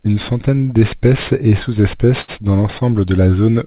une centaine d'espèces et sous-espèces dans l'ensemble de la zone